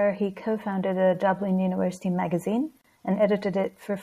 he co-founded the "Dublin University Magazine" and edited it for